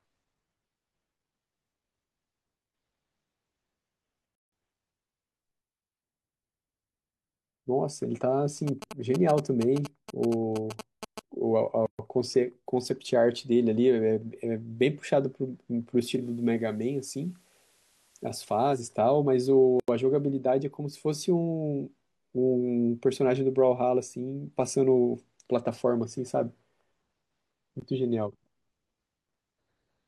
Nossa, ele tá, assim, genial também. O, o, a a conce- concept art dele ali é, é bem puxado pro, pro estilo do Mega Man, assim. as fases e tal, mas o, a jogabilidade é como se fosse um, um personagem do Brawlhalla, assim, passando plataforma, assim, sabe? Muito genial.